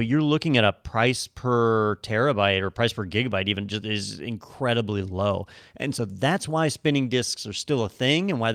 you're looking at a price per terabyte or price per gigabyte even just is incredibly low. And so that's why spinning disks are still a thing and why